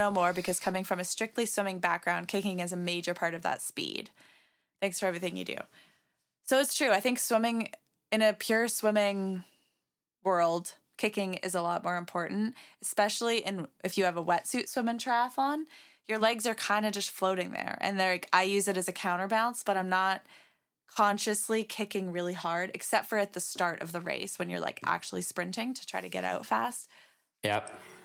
know more because coming from a strictly swimming background, kicking is a major part of that speed. Thanks for everything you do. So it's true. I think swimming in a pure swimming world, kicking is a lot more important, especially in if you have a wetsuit swim and triathlon. Your legs are kind of just floating there, and they're I use it as a counterbalance, but I'm not consciously kicking really hard, except for at the start of the race when you're like actually sprinting to try to get out fast. Yep.